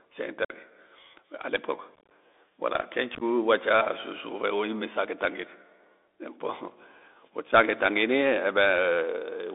sé interdi, a lépoque, wala kénthiou wathia assousssou fay oyimé sagué tanguini euh bon ossagué tanguini ébeinn